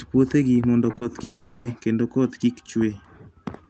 puothegi mondo koth kendo koth kik chue.